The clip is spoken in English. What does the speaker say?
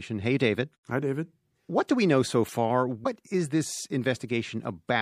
Hey, David. Hi, David. What do we know so far? What is this investigation about,